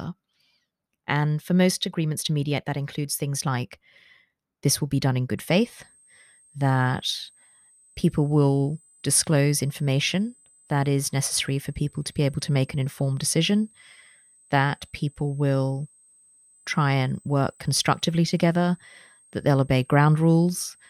And for most agreements to mediate, that includes things like this will be done in good faith, that people will disclose information that is necessary for people to be able to make an informed decision, that people will try and work constructively together, that they'll obey ground rules,